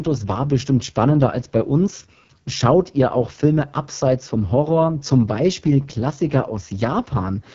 war bestimmt spannender als bei uns. Schaut ihr auch Filme abseits vom Horror, zum Beispiel Klassiker aus Japan,